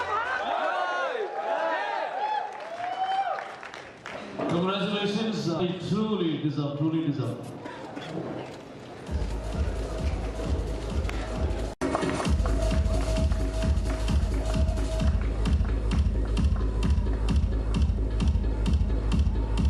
Congratulations, uh, truly deserve, truly deserve.